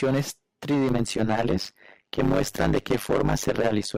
animaciones tridimensionales que muestran de que forma se realizó